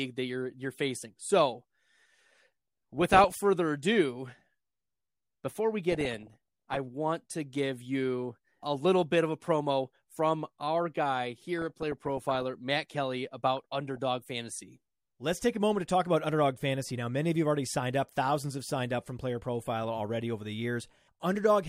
that you're you're facing. So, without further ado, before we get in, I want to give you a little bit of a promo from our guy here at Player Profiler, Matt Kelly, about Underdog Fantasy. Let's take a moment to talk about Underdog Fantasy. Now, many of you have already signed up. Thousands have signed up from Player Profiler already over the years. Underdog